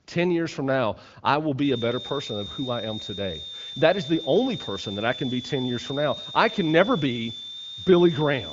10 years from now, I will be a better person of who I am today. That is the only person that I can be 10 years from now. I can never be Billy Graham.